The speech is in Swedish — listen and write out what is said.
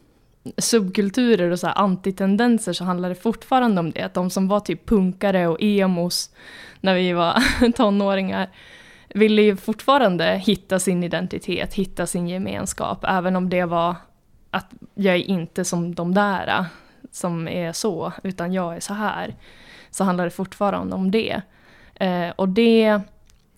subkulturer och så här antitendenser så handlar det fortfarande om det. Att de som var typ punkare och emos när vi var tonåringar ville ju fortfarande hitta sin identitet, hitta sin gemenskap, även om det var att jag är inte som de där äh, som är så, utan jag är så här. Så handlar det fortfarande om det. Eh, och det